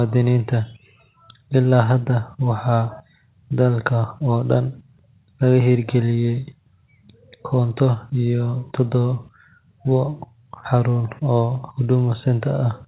muwaadiniinta. Ilaa hadda, waxaa dalka oo dhan laga hirgeliyay konton iyo toddobo xarumood oo Huduma Centre ah,